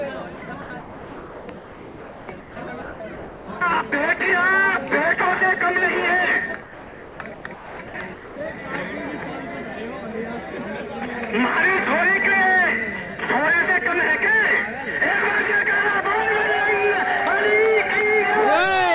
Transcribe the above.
से कम नहीं है हमारी झोरी के झोरे से कम है के एक बार से कहना बोल